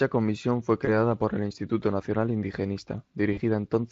comisión fue creada por el Instituto Nacional Indigenista, dirigida entonces